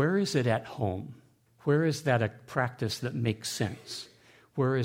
Where is it at home? Where is that a practice that makes sense? Where